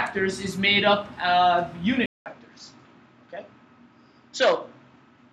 vectors is made up of unit vectors. Okay? So